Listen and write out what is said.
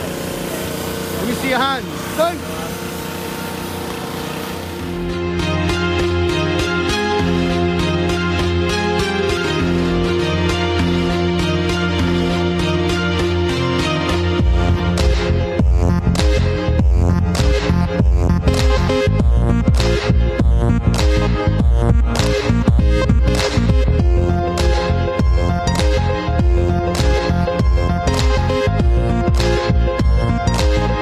your hands. Down.